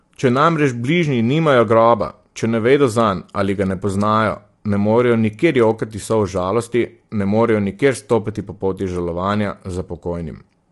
Če namreč bližnji nimajo groba, če ne vedo zanj ali ga ne poznajo, ne morejo nikjer jokati solz žalosti, ne morejo nikjer stopati po poti žalovanja za pokojnim.